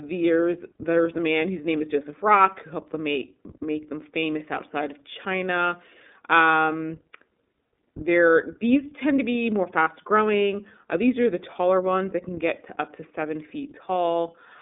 there's there's a man whose name is Joseph Rock who helped them make make them famous outside of China. Um, there these tend to be more fast growing. Uh, these are the taller ones that can get to up to seven feet tall.